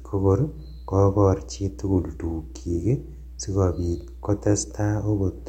kokor kokor chitugul tukchik ii, sikobit kotestaa okot